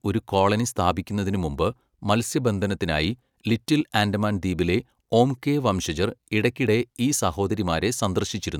ഒരു കോളനി സ്ഥാപിക്കുന്നതിന് മുമ്പ്, മത്സ്യബന്ധനത്തിനായി ലിറ്റിൽ ആൻഡമാൻ ദ്വീപിലെ ഓംഗെ വംശജർ ഇടയ്ക്കിടെ ഈ സഹോദരിമാരെ സന്ദർശിച്ചിരുന്നു.